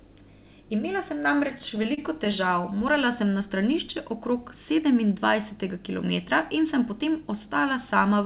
Imela sem namreč veliko težav, morala sem na stranišče okrog sedemindvajsetega kilometra in sem potem ostala sama